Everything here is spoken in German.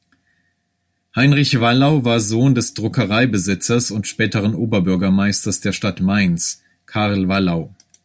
Heinrich Wallau war Sohn des Druckereibesitzers und späteren Oberbürgermeisters der Stadt Mainz, Carl Wallau.